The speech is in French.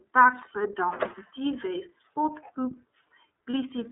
et dans divers spots publicitaires.